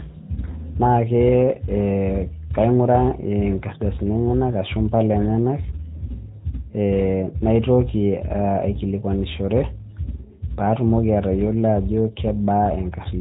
naa kee eeh eeh kaing'uraa nkardasini enyenak ashu impala emnyenak. eeh naitoki eeh aikilikwanishore paatumoki atayiolou ajo kebaa enkariyiano